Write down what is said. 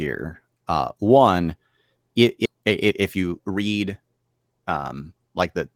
here. Uh, one, if if you read um, like the,